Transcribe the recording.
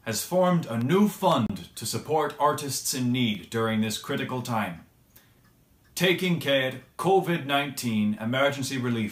has formed a new fund to support artists in need during this critical time. Taking Care COVID-19 Emergency Relief